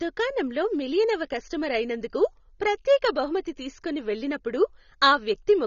దుకాణంలో మిలియనవ కస్టమర్ అయినందుకు ప్రత్యేక బహుమతి తీస్కోని వెళ్ళినప్పుడు ఆ వ్యక్తి